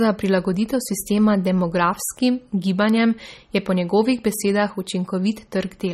za prilagoditev sistema demografskim gibanjem je po njegovih besedah učinkovit trg